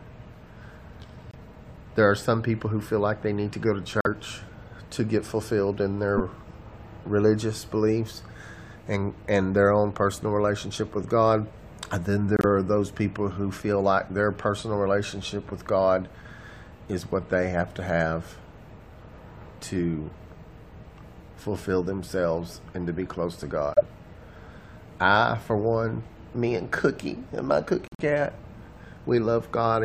there are some people who feel like they need to go to church to get fulfilled in their religious beliefs and and their own personal relationship with God and then there are those people who feel like their personal relationship with God is what they have to have to fulfill themselves and to be close to God. I, for one, me and Cookie and my Cookie Cat, we love God